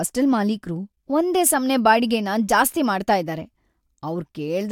hostel ಮಾಲೀಕ್ರು ಒಂದೇ ಸಮ್ನೇ ಬಾಡಿಗೆನ ಜಾಸ್ತಿ ಮಾಡ್ತಾ ಇದಾರೆ, ಅವ್ರ್‌